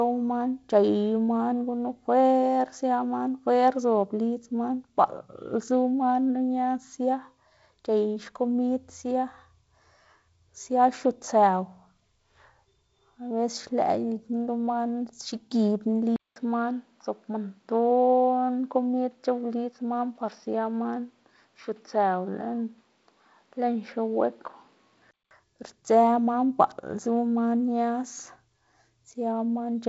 c̲h̲ow man c̲h̲ey man gunu fwer sia man, fwer zob lidz man, baꞌl zu man knu ñaz sia c̲h̲ey xkomid sia sia xiutsëw, abeces xlëꞌ gikná lo man knu xegibná lidz man, zob montón komid c̲h̲ow lidz man par sia man xiutsëw lën, lën xi hueco, vber sdzë man baꞌl zu man ñaz sia man